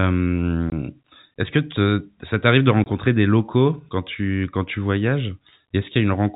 est-ce que ça t'arrive de rencontrer des locaux quand tu, quand tu voyages Est-ce qu'il y a une